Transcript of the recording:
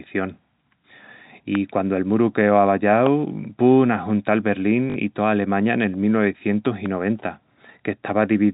movición. I quandu el muru queó aballau, púun ajuntal Berlín i toa Alemaña nel mil nuevicientus i noventa, qu'estava devidía